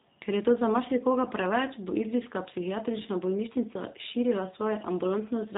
Ker je to za marsikoga preveč bo idrijska psihiatrična bolnišnica širila svoje ambulantno